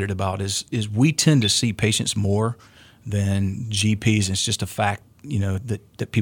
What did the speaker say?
about is is we tend to see patients more than GPs. It's just a fact you know that, that people